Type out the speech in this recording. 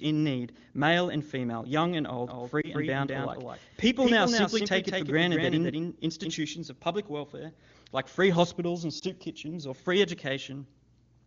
in need, male and female, young and old, free and bound alike. People now simply take it for granted that in institutions of public welfare, like free hospitals and soup kitchens or free education,